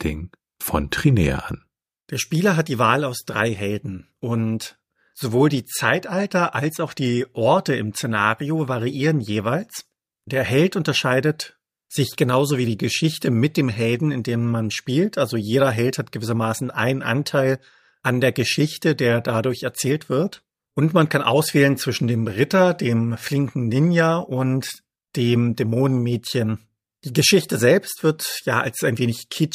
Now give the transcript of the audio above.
von Trinea an. Der Spieler hat die Wahl aus drei Helden und sowohl die Zeitalter als auch die Orte im Szenario variieren jeweils. Der Held unterscheidet sich genauso wie die Geschichte mit dem Helden, in dem man spielt. Also jeder Held hat gewissermaßen einen Anteil an der Geschichte, der dadurch erzählt wird. Und man kann auswählen zwischen dem Ritter, dem flinken Ninja und dem Dämonenmädchen, die Geschichte selbst wird ja als ein wenig kitschig